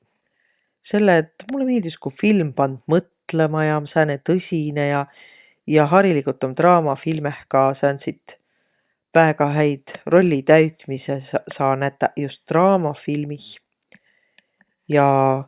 Selle et mullõ miildüs, ku film pand mõtlõma ja om sääne tõsinõ ja. Ja hariligult om draamafilmeh ka sääntsit väega häid rollitäütmise saa nätäq just draamafilmih. Ja